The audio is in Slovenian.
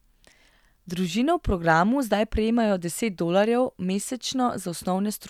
Družine v programu zdaj prejemajo deset dolarjev mesečno za osnovne